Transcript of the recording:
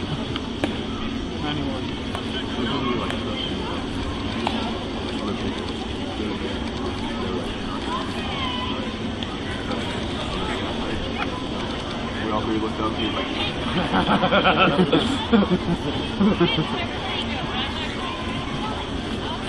anyone really like trusting We all three looked